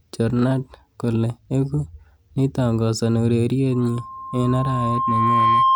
Jornad. kole eku neitangazani ureriet nyi eng arawet nenyonei.